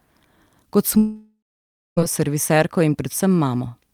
Kot serviserko in predvsem mamo.